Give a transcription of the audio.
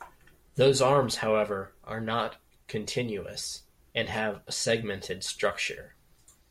Those arms, however, are not continuous and have a segmented structure.